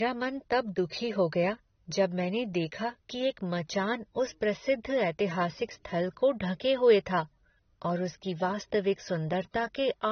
मन तब दुखी हो गया जब मैंने देखा कि एक मचान उस प्रसिद्ध ऐतिहासिक स्थल को ढंके हुए था और उसकी वास्तविक सुंदरता के